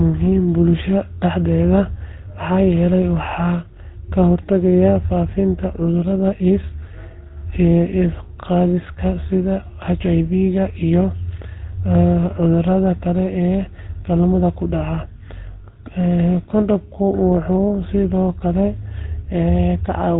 muhiim bulshada dhexdeeda maxaa yeelay waxay ka hortagaan faafitaanka cudurrada la isqaadsiiyo sida HIV iyo cudurrada kale ee galmada ku dhaca. Kondhomka wuxuu sidoo kale ka